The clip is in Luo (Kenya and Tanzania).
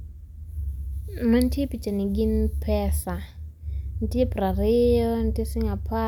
Mantie e picha ni gin pesa. Ntie prario ntie, siling apar,